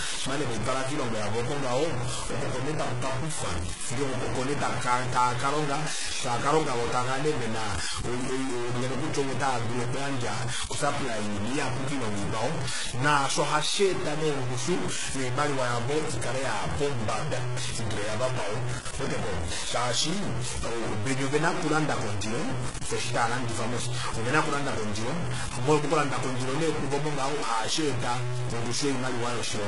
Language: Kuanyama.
shima nee veitwala koilongo yavo oko ngaho oko oko nee taku kakufwa oko nee taaka longa eshi takalonga voo taakala nee vena oi- oi- ngeno kutya ovo taadulu okuyandja oku supplies oinima ihapu koilongo ikwao naasho oha sheeta nee ongushu yoimaliwa yavo ikale yaya pombada idule yavakwao ouweteko shaashi venya ovena okulanda kondilo eshi taalandifa ovena okulanda kondilo mokulanda nee kuvo kondilo nee oko ngaho ohasheeta ongushu yoshimaliwa yoshilongo